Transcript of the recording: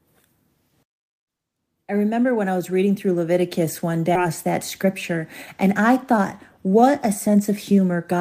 I remember when I was reading through Leviticus one day across that scripture, and I thought, what a sense of humor